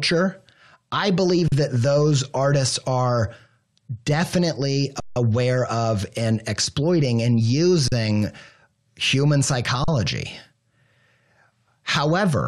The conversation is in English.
culture, I believe that those artists are definitely aware of and exploiting and using human psychology. However,